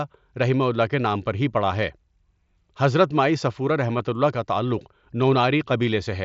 رحہ کے نام پر ہی پڑا ہے حضرت مائی صیفورہ ؒ کا تعلق نوناری قبیلہ سے ہے.